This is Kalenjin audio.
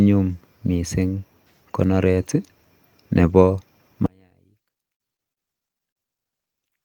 nyumnyum missing konoret ii nebo mayaik